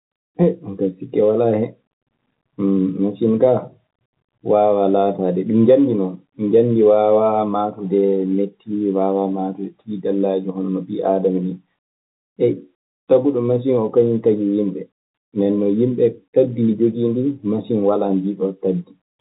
Ee ɗun kaa sikke walaa hen. Masiŋ kaa Waawa laataade. Ɗun njanndi non. Njanndi waawa maatude mettii, waawaa maatude tiiɗalla hono no ɓii aadama nii. taguɗo masiŋ oo, kañun tagi yimɓe me no yimɓe, tagdi ndi jogii ndi, masiŋ walaa ndiiɗoon tagdi.